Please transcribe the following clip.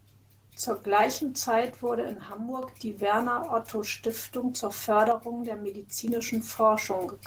Zur gleichen Zeit wurde in Hamburg die Werner-Otto-Stiftung zur Förderung der medizinischen Forschung